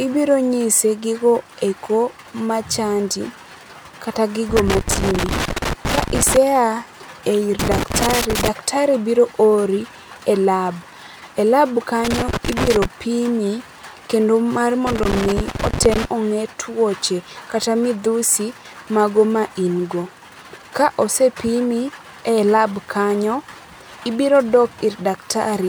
ibiro nyise gigo eko machandi kata gigo matimi. Ka iseya ir daktari, dakatari biro ori e lab, e lab kanyo ibiro pimi kendo mar mondo mi otem onge tuoche kata midhusi mago ma in go. Ka osepimi e lab kanyo ,ibiro dok ir daktari